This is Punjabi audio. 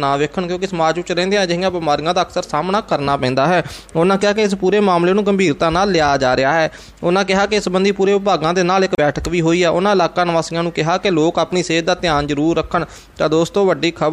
ਨਾ ਵੇਖਣ ਕਿਉਂਕਿ ਸਮਾਜ ਵਿੱਚ ਰਹਿੰਦੇ ਅਜਿਹੀਆਂ ਬਿਮਾਰੀਆਂ ਦਾ ਅਕਸਰ ਸਾਹਮਣਾ ਕਰਨਾ ਪੈਂਦਾ ਹੈ ਉਹਨਾਂ ਕਿਹਾ ਕਿ ਇਸ ਪੂਰੇ ਮਾਮਲੇ ਨੂੰ ਗੰਭੀਰਤਾ ਨਾਲ ਲਿਆ ਜਾ ਰਿਹਾ ਹੈ ਉਹਨਾਂ ਕਿਹਾ ਕਿ ਇਸ ਸੰਬੰਧੀ ਪੂਰੇ ਵਿਭਾਗਾਂ ਦੇ ਨਾਲ ਇੱਕ ਬੈਠਕ ਵੀ ਹੋਈ ਹੈ ਉਹਨਾਂ ਇਲਾਕਾ ਨਿਵਾਸੀਆਂ ਨੂੰ ਕਿਹਾ ਕਿ ਲੋਕ ਆਪਣੀ ਸਿਹਤ ਦਾ ਧਿਆਨ ਜ਼ਰੂਰ ਰੱਖਣ ਤਾਂ ਦੋਸਤੋ ਵੱਡੀ ਖਬਰ